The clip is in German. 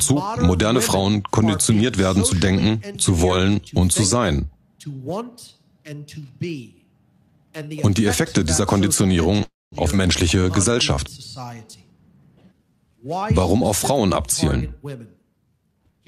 moderne Frauen konditioniert werden zu denken, zu wollen und zu sein. Und die Effekte dieser Konditionierung auf menschliche Gesellschaft. Warum auf Frauen abzielen?